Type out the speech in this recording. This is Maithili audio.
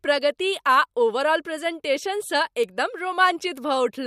प्रगति आ ओवरऑल प्रेज़ेन्टेशनसँ एकदम रोमांचित भऽ उठलहुँ।